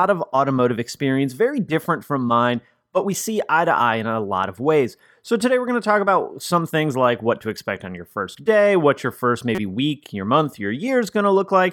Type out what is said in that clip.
of automotive experience, very different from mine, but we see eye to eye in a lot of ways. So, today we're going to talk about some things like what to expect on your first day, what your first maybe week, your month, your year is going to look like,